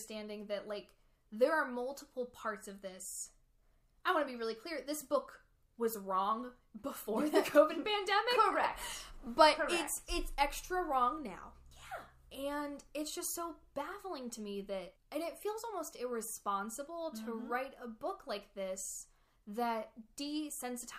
understanding that like there are multiple parts of this. I want to be really clear. This book was wrong before the COVID pandemic. Correct. But Correct. it's it's extra wrong now. Yeah. And it's just so baffling to me that, and it feels almost irresponsible to mm-hmm. write a book like this that desensitizes